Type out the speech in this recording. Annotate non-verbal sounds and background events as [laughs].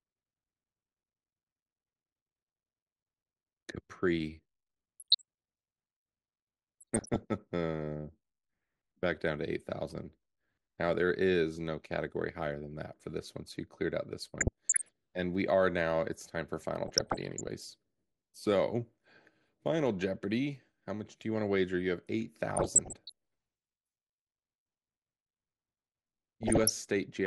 Capri. [laughs] Back down to 8,000. Now there is no category higher than that for this one, so you cleared out this one. And we are now it's time for Final Jeopardy anyways. So, Final Jeopardy, how much do you want to wager? You have 8,000. US state